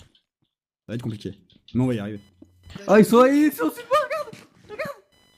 Ça va être compliqué. Mais on va y arriver. Bah, ah, ils sont, ils sont super